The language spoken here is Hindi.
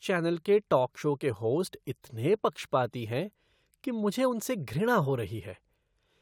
चैनल के टॉक शो के हॉस्ट इतने पक्षपाती हैं कि मुझे उनसे घृणा हो रही है।